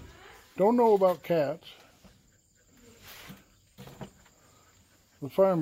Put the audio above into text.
Don't know about cats. The farm